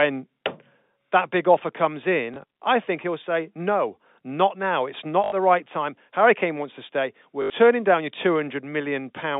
when that big offer comes in, I think he'll say no. Not now. It's not the right time. Harry Kane wants to stay. We're turning down your 200 million pound